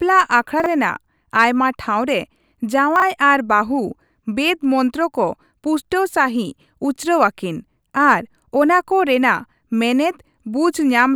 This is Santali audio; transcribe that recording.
ᱟᱠᱷᱲᱟ ᱨᱮᱱᱟᱜ ᱟᱭᱢᱟ ᱴᱷᱟᱶ ᱨᱮ ᱡᱟᱶᱟᱭ ᱟᱨ ᱵᱟᱹᱦᱩ ᱵᱮᱫᱽ ᱢᱚᱱᱛᱨᱚ ᱠᱚ ᱯᱩᱥᱴᱟᱹᱣ ᱥᱟᱹᱦᱤᱡ ᱩᱪᱨᱟᱹᱣ ᱟᱹᱠᱤᱱ ᱟᱨ ᱚᱱᱟᱠᱚ ᱨᱮᱱᱟᱜ ᱢᱮᱱᱮᱫ ᱵᱩᱡᱽᱧᱟᱢ